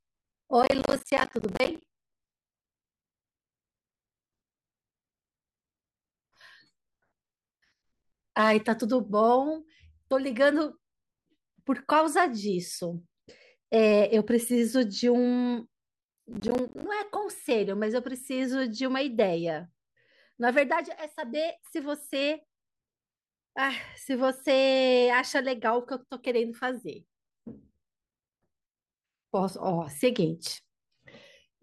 Oi, Lúcia, tudo bem? Ai, tá tudo bom. Tô ligando por causa disso. É, eu preciso de um, de um, não é conselho, mas eu preciso de uma ideia. Na verdade, é saber se você, ah, se você acha legal o que eu tô querendo fazer. Posso, ó, seguinte.